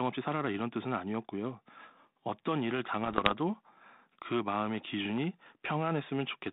없이 살아라 이런 뜻은 아니었고요. 어떤 일을 당하더라도 그 마음의 기준이 평안했으면